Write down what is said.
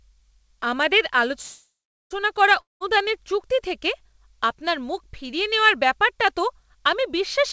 আমাদের আলোচনা করা অনুদানের চুক্তি থেকে আপনার মুখ ফিরিয়ে নেওয়ার ব্যাপারটা তো আমি বিশ্বাসই